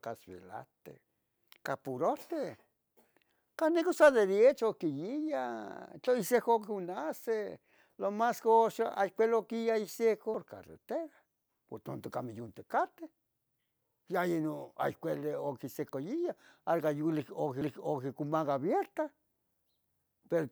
cuazuelahten capurohti nican sa derecho quiyiya tla secoconahsi, lo mas que oxon hay pelo quih ya ihsica por carretera por tanto camiyon ticateh, ya inon hay queli oquisaco yiyah hay cayavili quimaca vieltah, pero